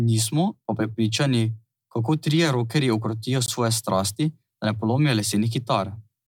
Nismo pa prepričani, kako trije rokerji ukrotijo svoje strasti, da ne polomijo lesenih kitar.